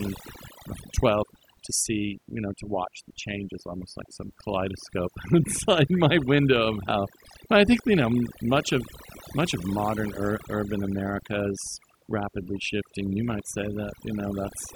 or 12 to see, you know, to watch the changes almost like some kaleidoscope outside my window of how I think, you know, much of much of modern ur- urban America is rapidly shifting. You might say that you know that's